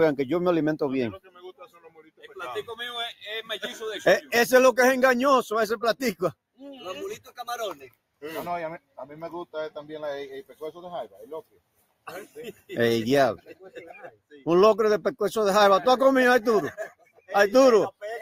vean que yo me alimento bien. el platico mío es, mellizo de suyo. Eh, ese es lo que es engañoso, ese platico. Mm. Los mulitos camarones. No, a, mí, me gusta también el, pescuezo de jaiba, el locrio. El diablo. Un locro de pescuezo de jaiba. ¿Tú has comido, Arturo? Arturo